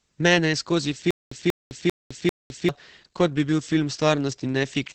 Mene je skozi film kot bi bil film stvarnost in ne